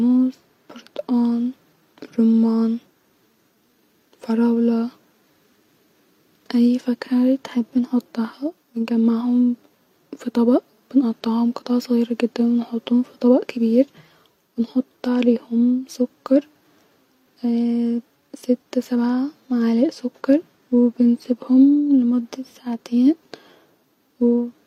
بتتكلم في نفس المواضيع تتر-ص مع بعض ونرص الكتب من الكتاب الاطول